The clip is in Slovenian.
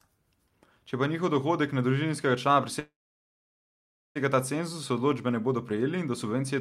Če pa njihov dohodek na družinskega člana presega ta cenzus, odločbe ne bodo prejeli in do subvencije